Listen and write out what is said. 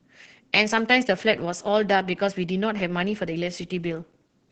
and sometimes the flat was all dark because we did not have money for the electricity bill